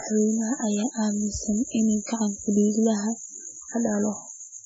Madaxweynaha ayaa aaminsan in gacan ku dhiiglaha la dilo.